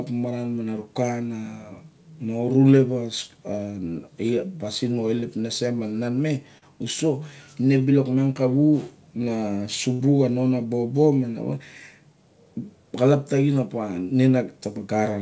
maran mana ruka ma na arulep a pasin moxa ilep neneses mana nan me uso. Ine bilok miang kava na subu xa non a bobo, a xalap taxun opa en na ta ba gat a